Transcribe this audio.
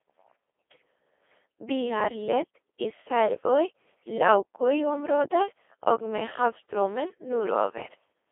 De har lett i Skjervøy-Laukøy-området, og med havstrømmen nordover.